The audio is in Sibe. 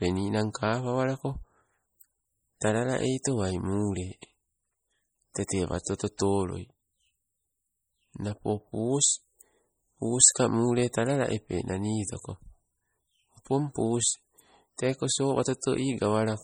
ninan kapawalako, talala aitowa mule tete wato totoloi. Napo pus, puska mule talala epe nanitoko opon pus, te koso wato to ii gawalako.